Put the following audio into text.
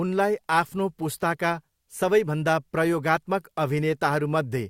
उनलाई आफ्नो पुस्ताका सबैभन्दा प्रयोगात्मक अभिनेताहरूमध्ये